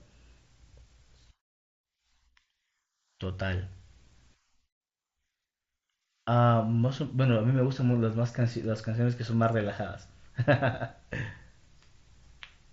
Total. Ah, más o- bueno, a mí me gustan mu- las, más canci- las canciones que son más relajadas.